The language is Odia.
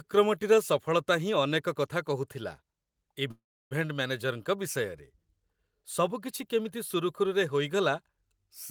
କାର୍ଯ୍ୟକ୍ରମଟିର ସଫଳତା ହିଁ ଅନେକ କଥା କହୁଥିଲା ଇଭେଣ୍ଟ ମ୍ୟାନେଜରଙ୍କ ବିଷୟରେ, ସବୁ କିଛି କେମିତି ସୁରୁଖୁରୁରେ ହୋଇଗଲା ସେ